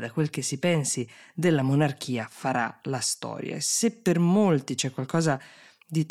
da quel che si pensi della monarchia farà la storia. Se per molti c'è qualcosa di